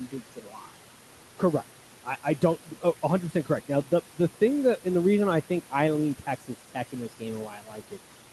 Duke to the line. Correct. I, I don't oh, 100% correct. Now the the thing that and the reason I think I lean Texas Tech in this game and why I like it